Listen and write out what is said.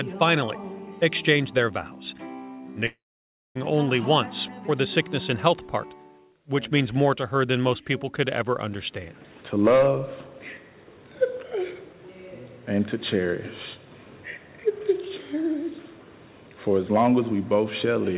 finally exchanged their vows. Nikita only once for the sickness and health part which means more to her than most people could ever understand. To love and to cherish. For as long as we both shall live.